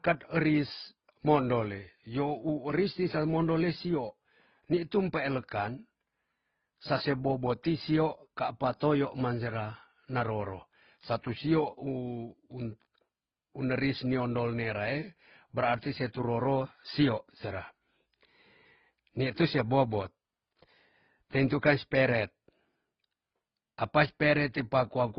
akat eris mondole yo u werisi san mondole siok nik tum peen lekan sase boboti sio kapa toyo man sera na roro. satu sio un- un neris niondol nerea berarti se to roro sio sera. ni tu se bobot teintukan seperet apas peretti pakua